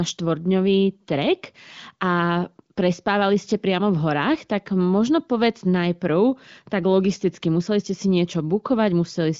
na štvordňový trek a prespávali ste priamo v horách, tak možno povedz najprv, tak logisticky, museli ste si niečo bukovať, museli